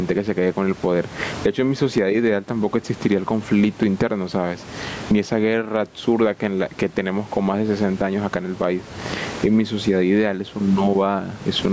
gente que se quede con el poder. De hecho, en mi sociedad ideal tampoco existiría el conflicto interno, ¿sabes? Ni esa guerra absurda que, en la- que tenemos con más de 60 años acá en el país. En mi sociedad ideal eso no va, eso